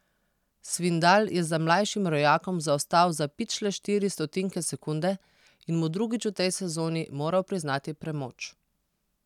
Svindal je za mlajšim rojakom zaostal za pičle štiri stotinke sekunde in mu drugič v tej sezoni moral priznati premoč.